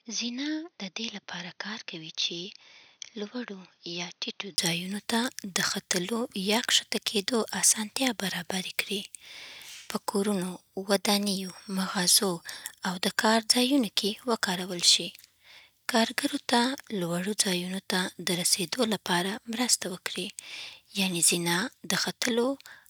زینه د دې لپاره کار کوي چې: لوړو یا ټیټو ځایونو ته د ختلو یا کښته کېدو اسانتیا برابر کړي. په کورونو، ودانیو، مغازو او د کار ځایونو کې وکارول شي. کارګرو ته لوړو ځایونو ته د رسېدو لپاره مرسته وکړي. یعنې، زینه د ختلو